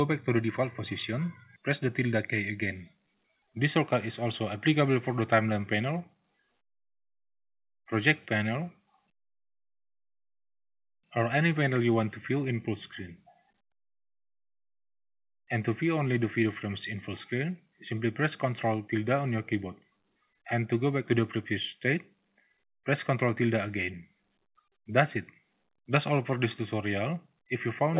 back to the default position, press the tilde key again. This shortcut is also applicable for the timeline panel project panel or any panel you want to view in full screen. And to view only the video frames in full screen, simply press Ctrl tilde on your keyboard. And to go back to the previous state, press Ctrl tilde again. That's it. That's all for this tutorial. If you found